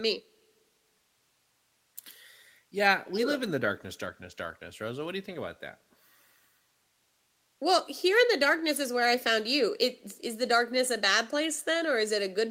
me. Yeah, we live in the darkness, darkness, darkness. Rosa, what do you think about that? Well, here in the darkness is where I found you. It is the darkness a bad place then, or is it a good